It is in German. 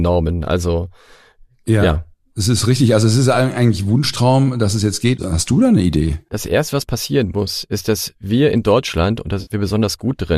Normen. Also ja. ja. Es ist richtig, also es ist eigentlich Wunschtraum, dass es jetzt geht. Hast du da eine Idee? Das Erste, was passieren muss, ist, dass wir in Deutschland, und da wir besonders gut